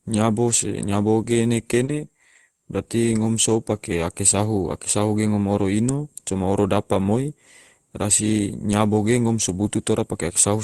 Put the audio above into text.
nyabo se nyabo ge ene kene, brati ngom sou pake ake sahu, ake sahu ge ngom oro ino coma oro dapa moi, rasi nyabo ge ngom so butu tora pake ake sahu